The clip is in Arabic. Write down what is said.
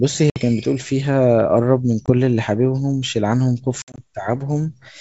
بصي كانت بتقول فيها قرب من كل اللي حبيبهم شيل عنهم خوفهم تعبهم